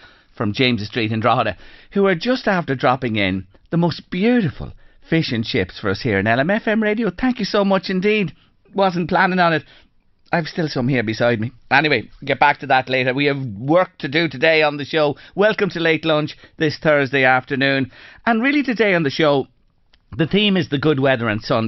from James Street in Drogheda, who are just after dropping in the most beautiful fish and chips for us here in LMFM Radio. Thank you so much indeed. Wasn't planning on it. I've still some here beside me. Anyway, get back to that later. We have work to do today on the show. Welcome to Late Lunch this Thursday afternoon. And really, today on the show, the theme is the good weather and sun